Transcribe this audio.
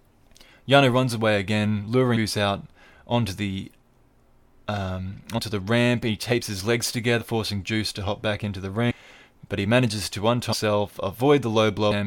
Yano runs away again, luring Juice out onto the um, onto the ramp. He tapes his legs together, forcing Juice to hop back into the ring. But he manages to untie himself, avoid the low blow attempt,